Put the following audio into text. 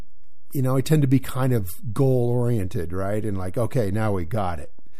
you know, I tend to be kind of goal oriented, right? And like, okay, now we got it.